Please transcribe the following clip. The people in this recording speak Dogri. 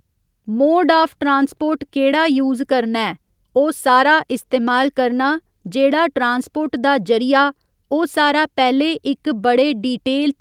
मोड आफॅ ट्रांसपोर्ट केह्ड़ा य़ूस करना ऐ ओह् सारा इस्तेमाल करना जेह्ड़ा ट्रांसपोर्ट दा जरिआ ओह् सारा पैहले इक बड़े ड़िटेल